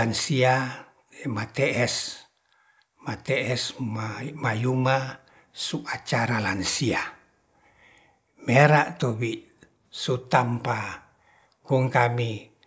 ransia mate'es mate'es mayuma su acara lansia mera tobi' so tampa kong kami